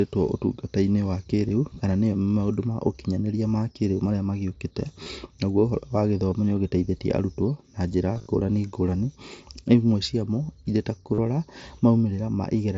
ũtungata-inĩ wa kĩrĩu kana nĩyo maũndũ ma ũkĩnyanĩria wa kĩrĩu marĩa magĩokĩte, nagũo ũhoro wa gĩthomo nĩ ũgĩteithĩtie arutwo na njĩra ngũrani ngũrani, imwe ciamo irĩ ta kũrora maumĩrĩra ma igeranio